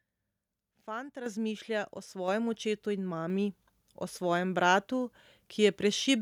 Fant razmišlja o svojem očetu in mami, o svojem bratu, ki je prešibek,